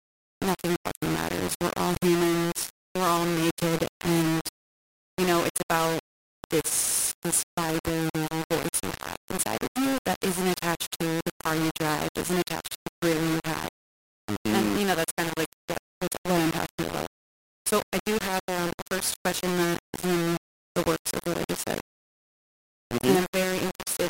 nothing fucking matters. We're all humans, we're all naked, and you know it's about this this vibrating voice you have inside of you that isn't attached to the car you drive, isn't attached to the career you have. Mm-hmm. And you know that's kind of like what what's what I'm passionate about. So I do have um, a first question that is in the works of what I just said. Mm-hmm. And I'm very interested